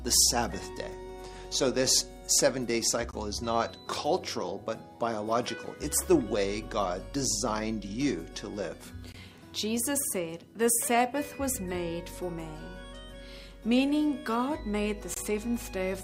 the Sabbath day. So, this seven day cycle is not cultural but biological, it's the way God designed you to live. Jesus said, The Sabbath was made for man, meaning God made the seventh day of